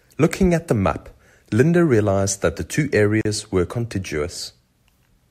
Looking at the map, Linda realised that the two areas were contiguous.